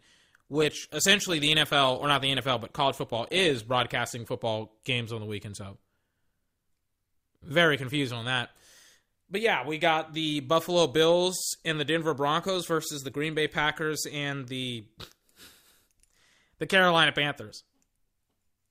which essentially the NFL or not the NFL, but college football is broadcasting football games on the weekend. So very confused on that but yeah, we got the Buffalo Bills and the Denver Broncos versus the Green Bay Packers and the the Carolina Panthers.